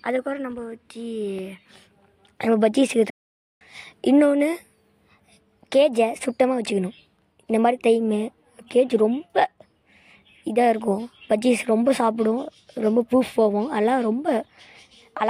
அதுக்கப்புறம் கூட நம்ம வச்சு நம்ம பஜ்ஜீஸுக்கு இன்னொன்று கேஜை சுத்தமாக வச்சுக்கணும் இந்த மாதிரி டைமு கேஜ் ரொம்ப இதாக இருக்கும் பஜ்ஜீஸ் ரொம்ப சாப்பிடும் ரொம்ப ப்ரூஃப் போகும் அதெல்லாம் ரொம்ப